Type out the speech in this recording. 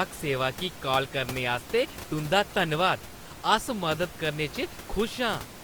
सेवा गी काल करने आस्तै तुंʼदा धन्नवाद। अस मदद करने च खुश आं।